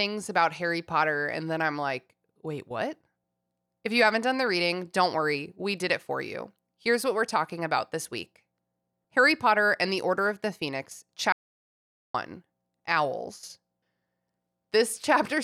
things about Harry Potter, and then I'm like, wait, what? If you haven't done the reading, don't worry, we did it for you. Here's what we're talking about this week Harry Potter and the Order of the Phoenix, Chapter 31 Owls. This chapter